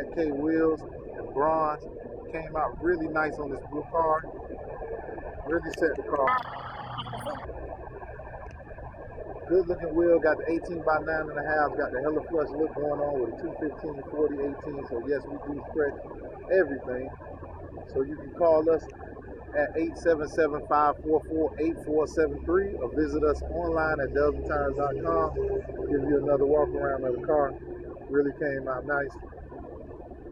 Trak-K wheels, and bronze. Came out really nice on this blue car. Really set the car off, as you can see. Good looking wheel, got the 18 by 9 and a half, got the hella flush look going on with the 215, 40, 18. So yes, we do stretch everything. So you can call us at 877-544-8473 or visit us online at dubsandtires.com. we give you another walk around of the car. Really came out nice.